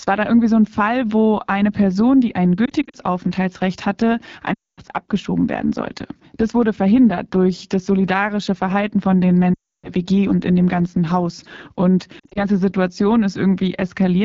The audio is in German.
Es war da irgendwie so ein Fall, wo eine Person, die ein gültiges Aufenthaltsrecht hatte, eines Nachts abgeschoben werden sollte. Das wurde verhindert durch das solidarische Verhalten von den Menschen WG und in dem ganzen Haus. Und die ganze Situation ist irgendwie eskaliert.